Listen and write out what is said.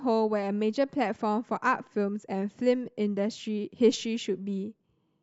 hole where a major platform for art films and history he should should be